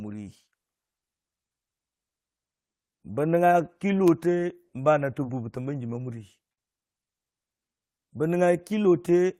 muri, bə nəngnga kɨllote bana tə buuwa muri, bə nəngnga kəllote